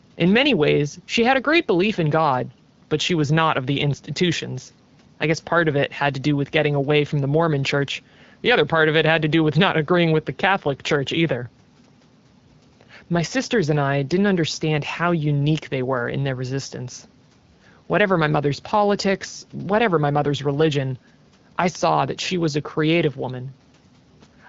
In many ways, she had a great belief in God, but she was not of the institutions. I guess part of it had to do with getting away from the Mormon church. The other part of it had to do with not agreeing with the Catholic church either. My sisters and I didn't understand how unique they were in their resistance. Whatever my mother's politics, whatever my mother's religion, I saw that she was a creative woman.